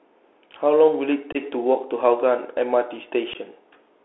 How Long Will IT Take to Walk to Hougang M R T Station